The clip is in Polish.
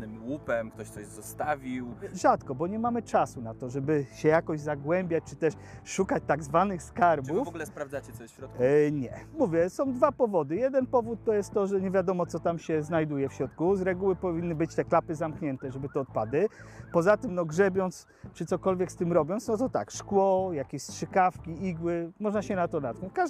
łupem, ktoś coś zostawił? Rzadko, bo nie mamy czasu na to, żeby się jakoś zagłębiać, czy też szukać tak zwanych skarbów. Czy wy w ogóle sprawdzacie, coś w środku? E, nie. Mówię, są dwa powody. Jeden powód to jest to, że nie wiadomo, co tam się znajduje w środku. Z reguły powinny być te klapy zamknięte, żeby to odpady. Poza tym, no grzebiąc, czy cokolwiek z tym robiąc, no to tak, szkło, jakieś strzykawki, igły, można się na to natknąć. Każdy